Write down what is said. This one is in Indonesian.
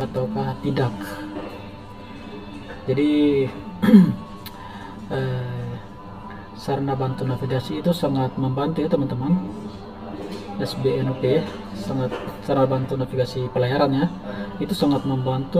ataukah tidak jadi eh, sarana bantu navigasi itu sangat membantu ya teman-teman SBNP sangat sarana bantu navigasi pelayaran ya itu sangat membantu